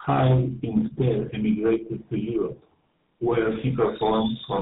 Height instead emigrated to Europe, where he performed for